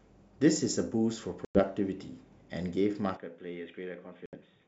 this is A boost for productivity and gave market players greater confidence